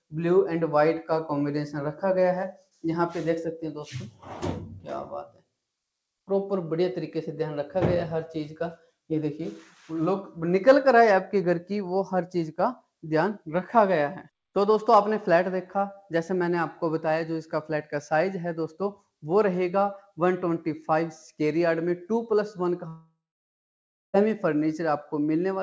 blue and white का combination रखा गया है यहाँ पे देख सकते हैं दोस्तों क्या बात है प्रॉपर बढ़िया तरीके से ध्यान रखा गया है हर चीज का ये देखिए लोग निकल कर आए आपके घर की वो हर चीज का ध्यान रखा गया है तो दोस्तों आपने फ्लैट देखा जैसे मैंने आपको बताया जो इसका फ्लैट का साइज है दोस्तों वो रहेगा 125 ट्वेंटी फाइव स्केरी यार्ड में टू प्लस वन का सेमी फर्नीचर आपको मिलने